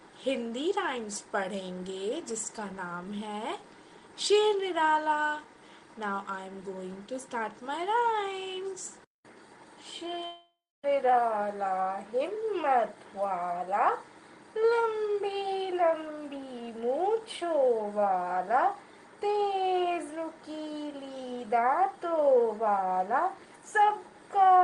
Hindi rhymes पढ़ेंगे जिसका नाम है शेर निराला now I am going to start my rhymes निराला हिम्मत वाला लंबी लंबी मूछों वाला तेज नुकीली दांतों वाला सबका